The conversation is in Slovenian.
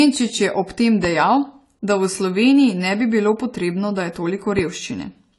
Klemenčič je ob tem dejal, da v Sloveniji ne bi bilo potrebno, da je toliko revščine.